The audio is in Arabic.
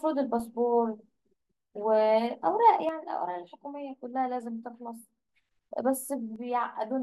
المفروض الباسبور وأوراق يعني الأوراق الحكومية كلها لازم تخلص بس بيعقدونا